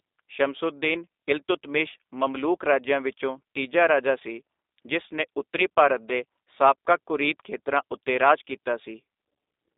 ਸ਼ਮਸਉਦਦੀਨ ਇਲਤੁਤਮਿਸ਼ ਮਮਲੂਕ ਰਾਜਿਆਂ ਵਿੱਚੋਂ ਤੀਜਾ ਰਾਜਾ ਸੀ, ਜਿਸ ਨੇ ਉੱਤਰੀ ਭਾਰਤ ਦੇ ਸਾਬਕਾ ਘੁਰੀਦ ਖੇਤਰਾਂ ਉੱਤੇ ਰਾਜ ਕੀਤਾ ਸੀ।